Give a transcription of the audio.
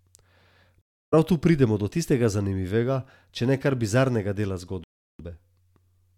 Prav tu pridemo do tistega zanimivega, če ne kar bizarnega dela zgodbe.